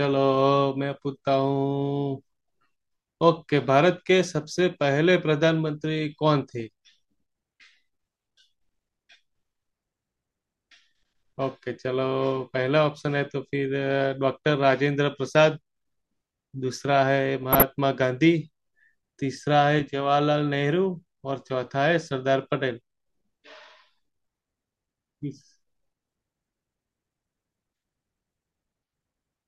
चलो मैं पूछता हूँ ओके भारत के सबसे पहले प्रधानमंत्री कौन थे ओके चलो पहला ऑप्शन है तो फिर डॉक्टर राजेंद्र प्रसाद दूसरा है महात्मा गांधी तीसरा है जवाहरलाल नेहरू और चौथा है सरदार पटेल इस-